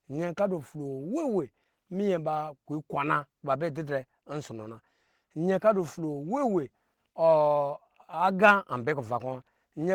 myɛ kadu floo we we minyɛ ba kwikwana kɔ̄ ba bɛ diden nsunɔ na, nyɛ ka duflo we, we aga an bɛ kuva kɔ̄ wa, nyɛ